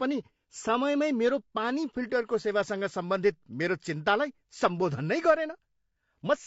पनि समयमै मेरो पानी फिल्टरको सेवासँग सम्बन्धित मेरो चिन्तालाई सम्बोधन नै गरेन। म